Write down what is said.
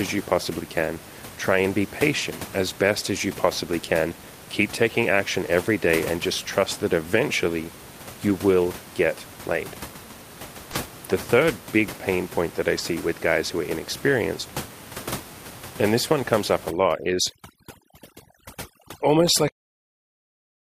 as you possibly can. Try and be patient as best as you possibly can. Keep taking action every day and just trust that eventually you will get laid. The third big pain point that I see with guys who are inexperienced, and this one comes up a lot, is almost like a